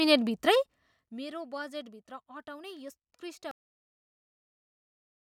मिनेटभित्रै मेरो बजेटभित्र अटाउने यस्तो उत्कृष्ट